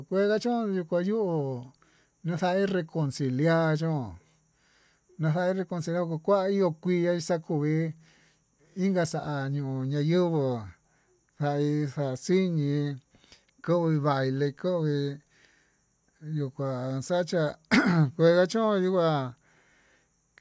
kuega chón, ikuayuu naxae reconciala yo'o naxahe reconcial uxua yuu yui'á kui inka xa'a ñuu nayunguo xaí xaxiñii koin baile koin, yuu kuan naxacha kandachoin yuu kua